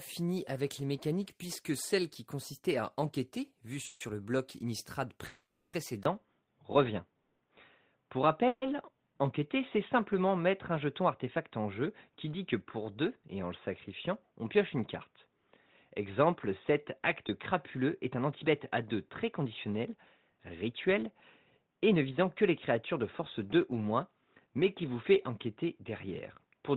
fini avec les mécaniques puisque celle qui consistait à enquêter, vue sur le bloc Inistrad précédent, revient. Pour rappel, enquêter, c'est simplement mettre un jeton artefact en jeu qui dit que pour deux, et en le sacrifiant, on pioche une carte. Exemple, cet acte crapuleux est un antibête à deux très conditionnel, rituel, et ne visant que les créatures de force 2 ou moins, mais qui vous fait enquêter derrière. Pour du moins conditionnel,